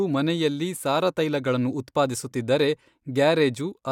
ಮನೆಯಲ್ಲಿ ಸಾರ ತೈಲಗಳನ್ನು ಉತ್ಪಾದಿಸುತ್ತಿದ್ದರೆ, ಗ್ಯಾರೇಜು